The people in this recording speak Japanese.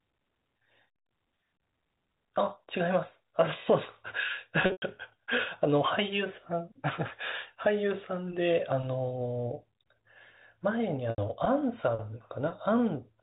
あ、違います。あの、あの俳優さん 俳優さんで、あのー前にあの、アンさんかなアン